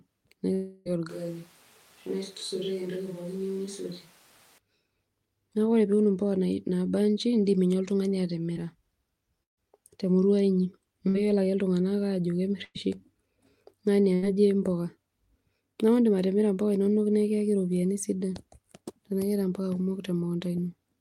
,naisotieki orgali ashu naisotieki entoki pookin niyieu nisotie ,neaku ore piun mpuka nabanji indim ninye oltung'ani atimira temurua inyi amu keyiolo oshi ltung'anak ajo kemirr oshi ng'ania naje mpuka. Neaku indim atimira mpuka inonok nikiyaki ropiyani sidan temukunda ino